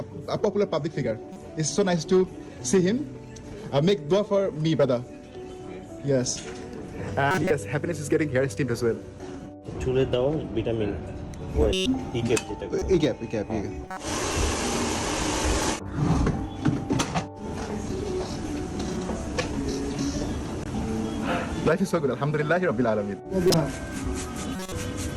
a, a popular public figure. It's so nice to see him. Uh, make dua for me, brother. Yes. And yes, happiness is getting hair esteemed as well. Chule দেওয়া vitamin oil. E cap যেটা E life is so good alhamdulillah rabbil alamin